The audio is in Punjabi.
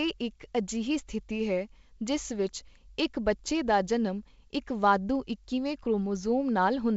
ਇੱਕ ਅਜਿਹੀ ਸਥਿਤੀ ਹੈ, ਜਿਸ ਵਿੱਚ ਇੱਕ ਬੱਚੇ ਦਾ ਜਨਮ ਇੱਕ ਵਾਧੂ ਇੱਕੀਵੇਂ ਕ੍ਰੋਮੋਸੋਮ ਨਾਲ